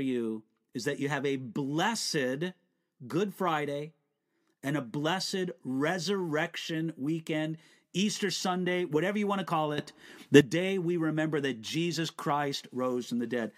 you is that you have a blessed Good Friday and a blessed resurrection weekend, Easter Sunday, whatever you want to call it, the day we remember that Jesus Christ rose from the dead.